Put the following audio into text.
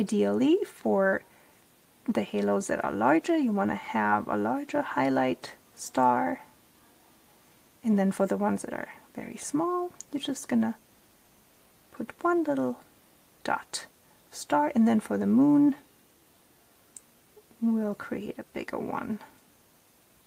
ideally for the halos that are larger you want to have a larger highlight star and then for the ones that are very small you're just gonna put one little dot star and then for the moon we'll create a bigger one.